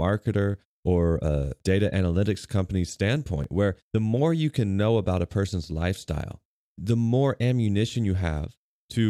marketer or a data analytics company standpoint, where the more you can know about a person's lifestyle, the more ammunition you have